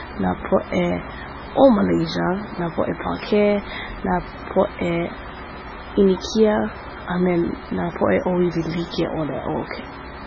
nā poʻe ʻo Malaysia, nā poʻe Pākē nā poʻe ʻInikia a me nā poʻe ʻōiwi likeʻole